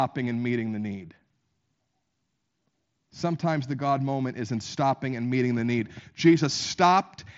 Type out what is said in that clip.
and meeting the need. Sometimes the God moment is in stopping and meeting the need. Jesus stopped